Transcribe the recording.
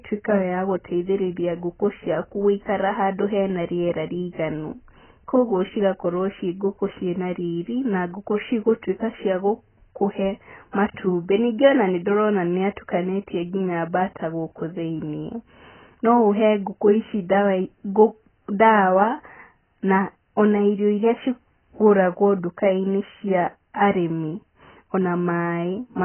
ĩtuĩkaga ya gũteithĩrĩria ngũkũ ciaku gũikara handũ hena rĩera rĩiganu kuũguo cigakorwo ciĩ ngũkũ ciĩ na riri na ngũkũ cigũtuĩka cia gũkũhe matumbĩ. Ningĩ ona nĩ ndĩrona nĩ atukanĩtie nginya bata gũkũ thiĩniĩ. No ũhe ngũkũ ici ndawa na ona irio iria cigũragwo nduka-inĩ cia arĩmi ona maĩ ma